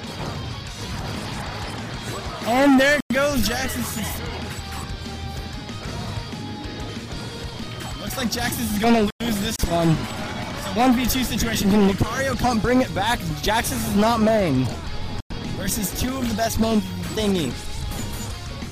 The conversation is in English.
and there goes Jackson. Looks like Jackson's is gonna lose this one. 1v2 situation. Can Lucario come bring it back? Jaxas is not main. Versus two of the best main thingy.